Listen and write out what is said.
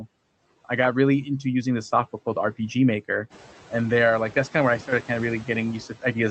I got really into using this software called RPG Maker. And there, like that's kind of where I started kind of really getting used to ideas